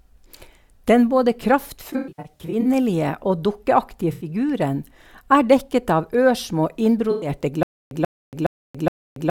Den både kraftfulle, kvinnelige og dukkeaktige figuren er dekket av ørsmå, innbroderte